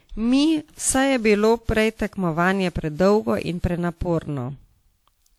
Mi, saj je bilo prej tekmovanje predolgo in prenaporno.